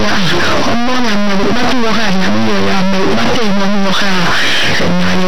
omome ameri kpate ruyor kharia meh i youri amerokpate rumor nuyor kharena yor